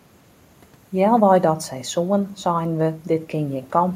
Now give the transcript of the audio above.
Healwei dat seizoen seinen we dit kin gjin kant